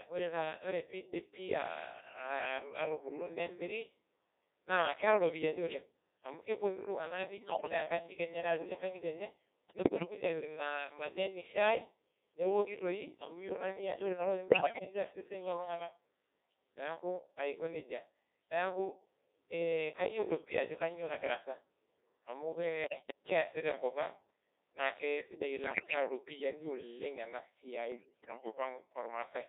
ore ore piidipi atubulu nemiri naa keeta ropiani oleng' amu keponu iltung'anak ninyang'u neya nkajijik enye neya irkulie nkang'itie enye, nepuo irkulie aapik ina mathani shai newoki toi amu iyiolo naa iye ajo ore inatoki naa kenyor seseni looltung'anak neeku aiko neija. Neeku kayiolo pii ajo kanyo nagira aasa amu keasi te nkop ang' naake sidai oleng' amu keeta iropiani oleng' ena siai te nkop ang' ormaasai.